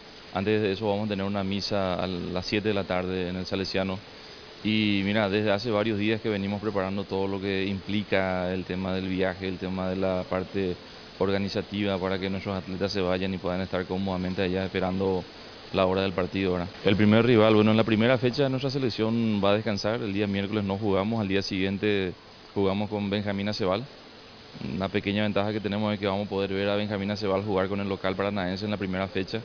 Antes de eso vamos a tener una misa a las 7 de la tarde en el Salesiano. Y mira, desde hace varios días que venimos preparando todo lo que implica el tema del viaje, el tema de la parte organizativa para que nuestros atletas se vayan y puedan estar cómodamente allá esperando la hora del partido. El primer rival, bueno, en la primera fecha nuestra selección va a descansar. El día miércoles no jugamos, al día siguiente jugamos con Benjamín Acebal. Una pequeña ventaja que tenemos es que vamos a poder ver a Benjamín Acebal jugar con el local paranaense en la primera fecha.